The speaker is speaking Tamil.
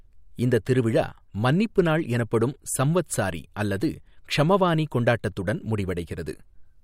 இந்தத் திருவிழா மன்னிப்பு நாள் எனப்படும் சம்வத்சாரி அல்லது க்ஷமவானி கொண்டாட்டத்துடன் முடிவடைகிறது.